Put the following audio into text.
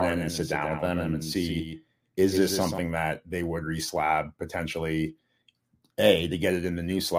card in and sit down with them and see is this something that they would reslab potentially a to get it in the new slab